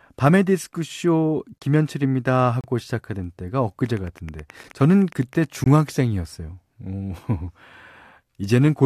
밤의 디스크쇼 김현철입니다 하고 시작하던 때가 엊그제 같은데 저는 그때 중학생이었어요. 오, 이제는